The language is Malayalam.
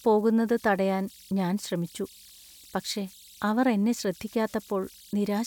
പോകുന്നത് തടയാൻ ഞാൻ ശ്രമിച്ചു, പക്ഷേ അവർ എന്നെ ശ്രദ്ധിക്കാത്തപ്പോൾ നിരാശ